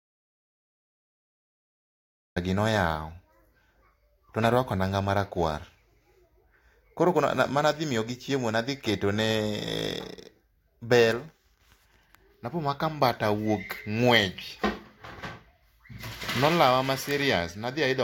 gi noyaw tone arwako lau marakwar, koro mane adhi miyogi chiemo na dhi ketone bel, napo mana ka mbata owuok ngwech, nolawa ma serious, nadhi aidho